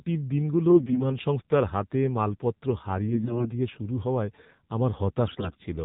ছুটির দিনগুলো বিমান সংস্থার হাতে মালপত্র হারিয়ে যাওয়া দিয়ে শুরু হওয়ায় আমার হতাশ লাগছিল।